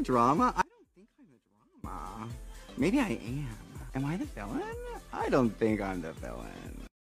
drama? I drama. Maybe I am. Am I the villain? I don't think I'm the villain.